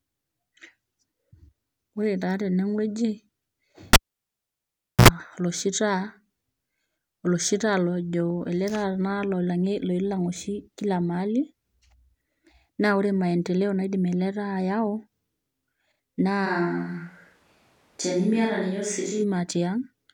Ore taa tenewueji oloshi taa oloshi taa lojo ele taata loilang' oshi kila mahali naa ore maendeleo naidim ele taa ayau naa tenimiata ninye ositima tiang